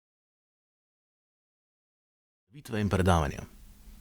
Zelo uporabni so zemljevidi vsebin predstavitve in predavanja.